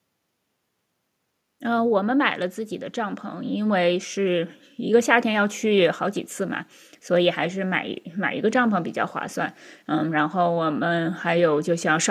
嗯，我们买了自己的帐篷，因为是一个夏天要去好几次嘛，所以还是买买一个帐篷比较划算。嗯，然后我们还有就像烧